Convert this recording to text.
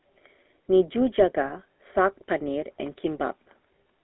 Nikujaga Saag Paneer and Kimbap